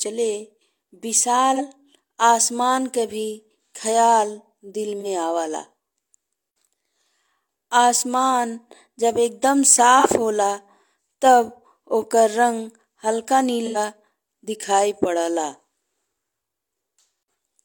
सोचले विशाल आसमान के भी खयाल दिल में आवेला। आसमान जब एकदम साफ होला तब ओकर रंग हल्का नीला दिखाई पड़ेला।